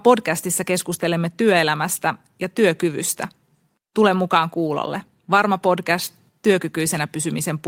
podcastissa keskustelemme työelämästä ja työkyvystä. Tule mukaan kuulolle. Varma podcast työkykyisenä pysymisen